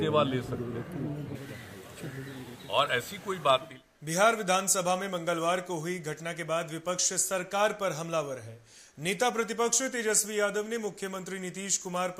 सेवा ले सकते हैं और ऐसी कोई बात नहीं बिहार विधानसभा में मंगलवार को हुई घटना के बाद विपक्ष सरकार पर हमलावर है नेता प्रतिपक्ष तेजस्वी यादव ने मुख्यमंत्री नीतीश कुमार